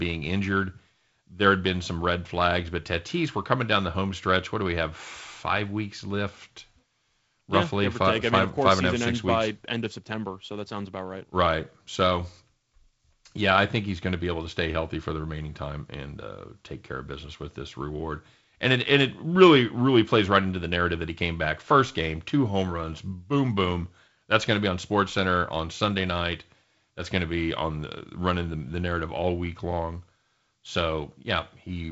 being injured. There had been some red flags, but Tatis, we're coming down the home stretch. What do we have? Five weeks left, roughly yeah, five, I mean, five, five and a half, six weeks. By end of September, so that sounds about right. Right. So yeah, I think he's going to be able to stay healthy for the remaining time and uh, take care of business with this reward. And it and it really really plays right into the narrative that he came back first game, two home runs, boom boom. That's going to be on Sports Center on Sunday night. That's going to be on the, running the, the narrative all week long. So yeah, he